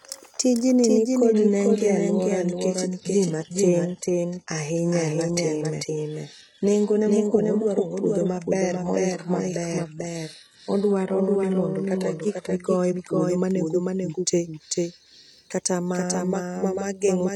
tijni ni kod nengo e alwora nikech ji matin ahinya ematime, nengone mokwongo odwaro puodho maber moik maber. Odwaro ni mondo kata gik migoyo e puodho manego kute kata mageng'o